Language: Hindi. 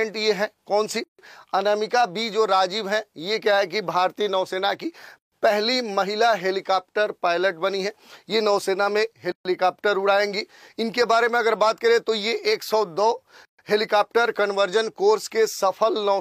ये हैं कौन सी अनामिका बी जो राजीव हैं ये क्या है कि भारतीय नौसेना की पहली महिला हेलीकॉप्टर पायलट बनी है ये नौसेना में हेलीकॉप्टर उड़ाएंगी इनके बारे में अगर बात करें तो ये 102 हेलीकॉप्टर कन्वर्जन कोर्स के सफल